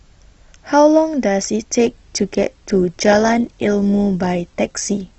How Long Does IT Take to get to Jalan Ilmu By Taxi